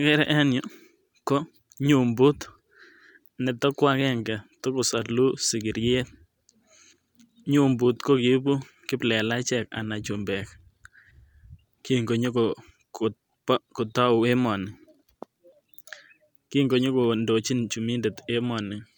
ogere en yuu ko nyumbut neto kwangenge tokosoluu sigiriet, nyumbut kokiiibu kiplelachek ana chumbek kin konyogo tou emoni, kin konyokondochin chumidet emoni